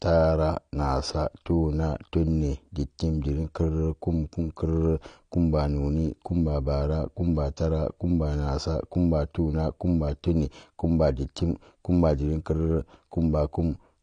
tara, nasa, tuna, tunin, dittim, dittimkerere, kum, kumkerere, kumbo noni, kumba bara, kumba tara, kumba nasa, kumba tuna, kumba tunin, kumba dittim, kumba tuna, kumba tunin, kumba dittim, kumba dittimkerere, kumba kum,